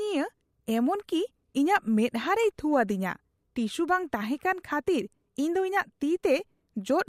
ᱮᱢᱚᱱ ᱠᱤ ᱤᱧᱟᱹᱜ ᱢᱮᱫᱽᱦᱟ ᱨᱮᱭ ᱛᱷᱩ ᱟᱫᱤᱧᱟ ᱾ ᱴᱤᱥᱩ ᱵᱟᱝ ᱛᱟᱦᱮᱸ ᱠᱟᱱ ᱠᱷᱟᱹᱛᱤᱨ ᱤᱧ ᱫᱚ ᱤᱧᱟᱜ ᱛᱤ ᱛᱮ ᱡᱚᱫ